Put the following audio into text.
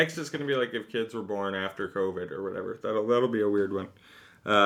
Next is gonna be like if kids were born after COVID or whatever. That'll that'll be a weird one. Um,